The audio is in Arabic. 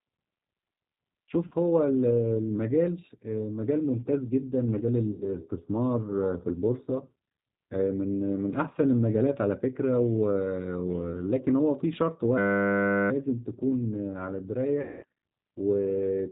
شوف هو ال- المجال آه، مجال ممتاز جدا مجال الاستثمار آه، في البورصة آه، من من احسن المجالات على فكرة و... و- لكن هو في شرط واحد لازم تكون آه، على دراية وتكون